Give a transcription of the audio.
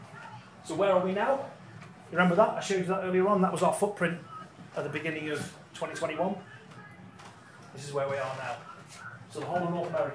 So where are we now? You remember that? I showed you that earlier on. That was our footprint at the beginning of 2021. This is where we are now. So the whole of North America's